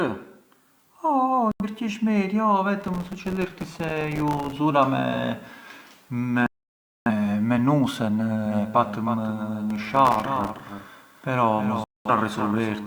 Oh oh gjërgjish mirë, jo vetëm se suçidhirti se ju zura me… me nusen, patëm një sharrë, però mosgjë pran risulvirtëm,